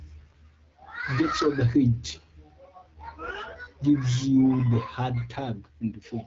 Gets all the hits, gives you the hard tag in the field.